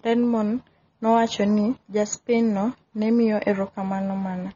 Redmond nowacho ni ja Spain no ne miyo erokamano mana.